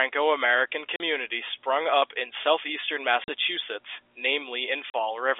Franco-American community sprung up in southeastern Massachusetts, namely in Fall River.